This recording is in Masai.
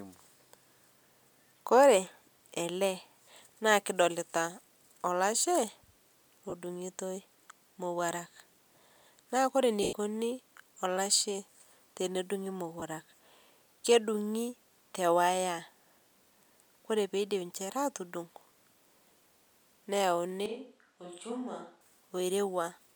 oree ele naa kidolita olashe odung'itoi imoruak naa oree eneikuni olashe tenedung'i imoruak kedung'i tewaya neyauni olchumaa oirewua